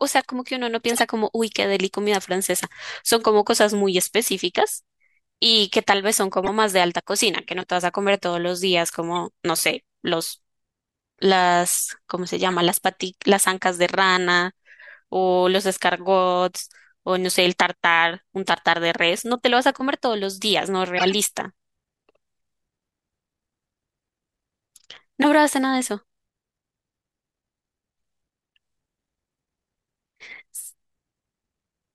o sea, como que uno no piensa como, uy, qué deli comida francesa. Son como cosas muy específicas y que tal vez son como más de alta cocina, que no te vas a comer todos los días, como, no sé, los, las, ¿cómo se llama? Las pati, las ancas de rana o los escargots o no sé, el tartar, un tartar de res. No te lo vas a comer todos los días, no es realista. No probaste nada de eso.